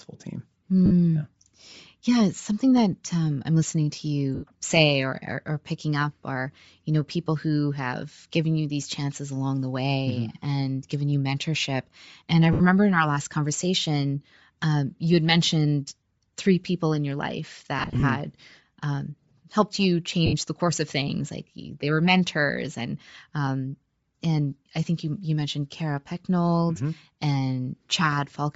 team. Mm. Yeah. Yeah, it's something that um, I'm listening to you say or, or, or, picking up are, you know, people who have given you these chances along the way mm-hmm. and given you mentorship. And I remember in our last conversation, um, you had mentioned three people in your life that mm-hmm. had um, helped you change the course of things. Like you, they were mentors and, um, and I think you, you mentioned Kara Pecknold mm-hmm. and Chad